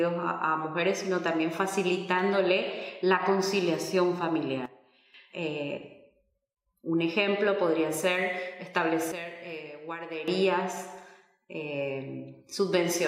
a, mujeres, sino también facilitándole la conciliación familiar. Eh, un ejemplo podría ser establecer eh, guarderías eh, subvencionadas